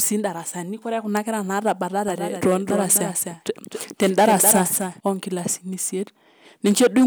sii in'darasani oore kuuna kera natabatatate, ten'darasa onkilasini isiet, ninche suo